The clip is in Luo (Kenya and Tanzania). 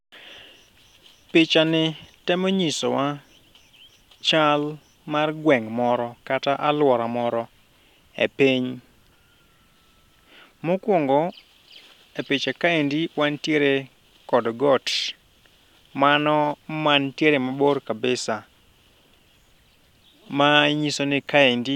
Picha ni temo nyiso wa chal mar gweng' moro kata aluora moro e piny. Mokwongo, e picha kaendi wantiere kod got, mano mantie mabor kabisa, ma nyiso ni ka endi